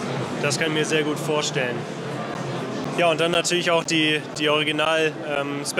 das kann ich mir sehr gut vorstellen. Ja, und dann natürlich auch die, die Original ähm,